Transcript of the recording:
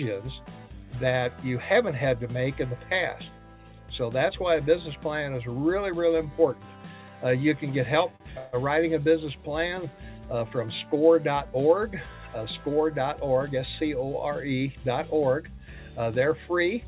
that you haven't had to make in the past. So that's why a business plan is really, really important. Uh, you can get help writing a business plan uh, from score.org, uh, score.org, S C O R E.org. Uh, they're free,